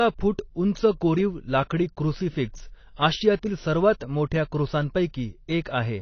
फूट उंच कोरीव लाकडी क्रूसीफिक्स आशियातील सर्वात मोठ्या क्रुसांपैकी एक आहे.